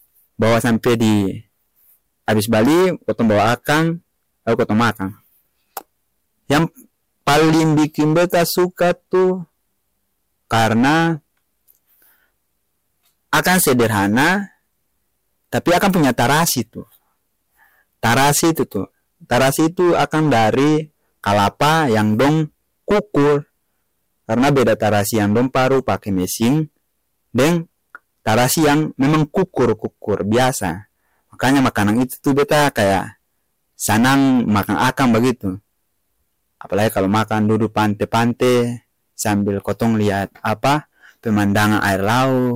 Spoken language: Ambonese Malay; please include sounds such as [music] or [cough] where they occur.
bawa sampe di, abis bali, kotong bawa akang, lalu kotong makang. [noise] yang paling biking beta suka tu karna, akang sederhana, tapi akang punya tarasi tu. Tarasi itu tu tarasi itu, akang dari kalapa yang dong kukur, karna beda tarasi yang dong paru pake mesing, deng, tarasi yang memang kukur, kukur biasa, makanya makanang itu tu beta kaya sanang makang akang begitu, apalai kalo makang dudu pante-pante, sambil kotong liat [noise] apa pemandangang aer lao,